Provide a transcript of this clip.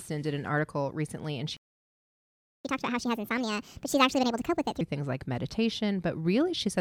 did an article recently and she talked about how she has insomnia, but she's actually been able to cope with it through things like meditation. But really, she said